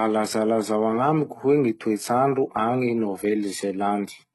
lazalazao agnamiko hoe gny toetsandro agny Nouvelle-Zélande?